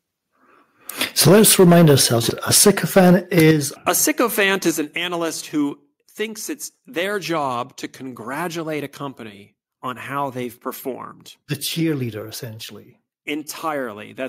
So let's remind ourselves a sycophant is. A sycophant is an analyst who thinks it's their job to congratulate a company on how they've performed. The cheerleader, essentially. Entirely. That's